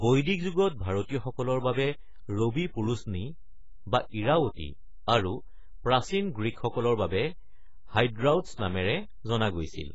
বৈদিক যুগত ভাৰতীয়সকলৰ বাবে ৰৱি পুৰুশ্নি বা ইৰাৱতী আৰু প্ৰাচীন গ্ৰীকসকলৰ বাবে হাইড্ৰাওট্ছ নামেৰে জনা গৈছিল।